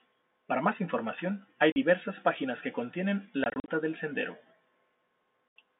Para más información hay diversas páginas que contienen la ruta del sendero.